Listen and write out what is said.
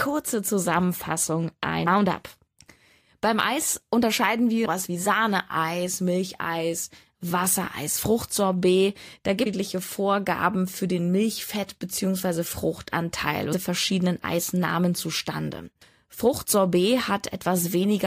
kurze Zusammenfassung, ein Roundup. Beim Eis unterscheiden wir sowas wie Sahneeis, Milcheis, Wassereis, Fruchtsorbet. Da gibt unterschiedliche Vorgaben für den Milchfett- bzw. Fruchtanteil diese verschiedenen Eisnamen zustande. Fruchtsorbet hat etwas weniger